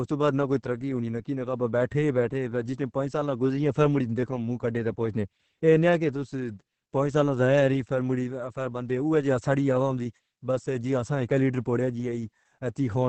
وقت سے بعد نا کوئی ترقی ہونی لگی نا باپ بیتے بیتے جس نے پانچ سال گزریئے فرن مڈی دیکھا منہ کڈے تے پوچھنے اے نیا کے دس پانچ سال زیا ری فر مڈی فر بندے او وے جیسا ہماری عوام دی بس اسے جی اسی نے لیڈر پڑیا جی ای ہتی ہون